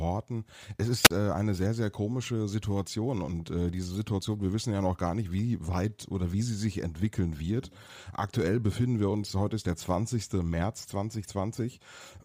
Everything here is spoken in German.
horten. Es ist äh, eine sehr, sehr komische Situation und äh, diese Situation, wir wissen ja noch gar nicht, wie weit oder wie sie sich entwickeln wird. Aktuell befinden wir uns, heute ist der 20. März 2020.